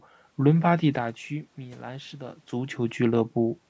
伦巴第大区米兰市的足球俱乐部。